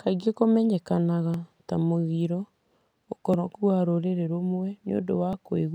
Kaingĩ kũmenyekaga ta mũgiro, ũkoroku wa rũrĩrĩ rũmwe nĩ ũndũ wa kũiguna